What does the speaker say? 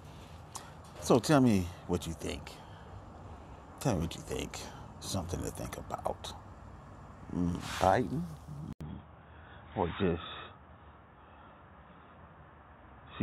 so tell me what you think. Tell me what you think. Something to think about. Mm, biting? Mm, or just